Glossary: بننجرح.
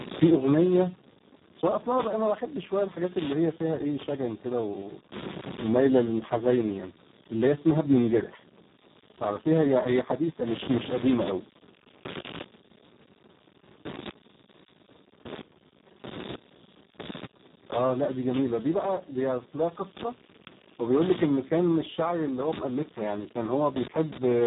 في أغنية سواء اصلا انا بقى انا بحب شوية الحاجات اللي هي فيها ايه شجن كده و... ومايلة للحزين يعني اللي هي اسمها بننجرح تعرفيها هي هي حديثة مش مش قديمة قوي اه لا دي جميلة دي بقى دي اصلها قصة هو بيقول لك ان كان الشعر اللي هو مؤلفها يعني كان هو بيحب